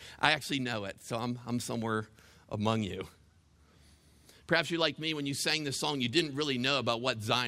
I actually know it, so I'm, I'm somewhere among you. Perhaps you're like me when you sang this song, you didn't really know about what Zion